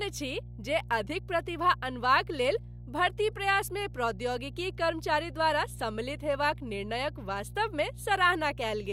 छी जे अधिक प्रतिभा अनबाक लेल भर्ती प्रयासमे प्रौद्योगिकी कर्मचारी द्वारा सम्मिलित हेबाक निर्णयक वास्तवमे सराहना कयल